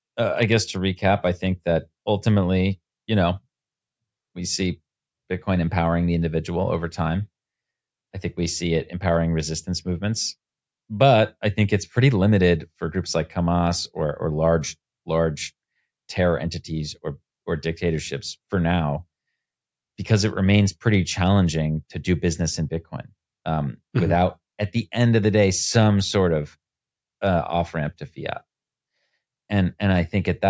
uh, I guess to recap, I think that ultimately, you know, we see Bitcoin empowering the individual over time. I think we see it empowering resistance movements, but I think it's pretty limited for groups like Hamas or or large large terror entities or or dictatorships for now, because it remains pretty challenging to do business in Bitcoin um, mm-hmm. without at the end of the day some sort of uh, off ramp to fiat and and i think at